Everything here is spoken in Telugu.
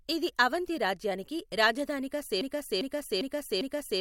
ఇది అవంతి రాజ్యానికి రాజధానిగా